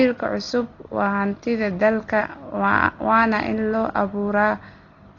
Jiilka cusub waa hantida dalka waana in loo abuuraa